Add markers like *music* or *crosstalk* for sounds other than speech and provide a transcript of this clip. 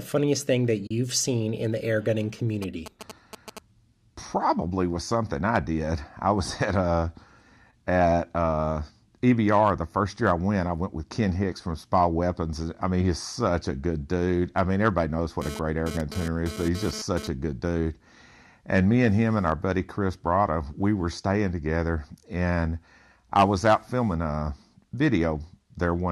funniest thing that you've seen in the air gunning community? probably was something I did. I was at *laughs* a at uh, uh EBR the first year I went. I went with Ken Hicks from Spy Weapons. I mean, he's such a good dude. I mean, everybody knows what a great air gun tuner is, but he's just such a good dude. And me and him and our buddy Chris Brada, we were staying together, and I was out filming a video there one